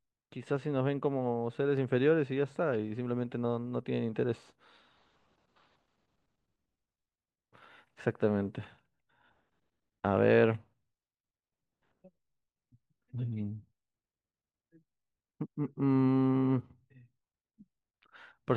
quizás si nos ven como seres inferiores y ya está, y simplemente no, no tienen interés. Exactamente. A ver. Mm, mm,